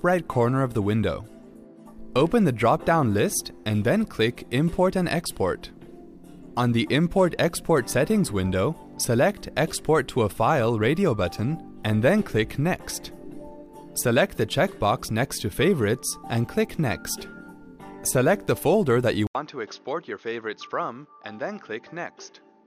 right corner of the window. Open the drop-down list and then click Import and Export. On the Import-Export settings window, select Export to a File radio button and then click Next. Select the checkbox next to Favorites and click Next. Select the folder that you want to export your favorites from and then click Next.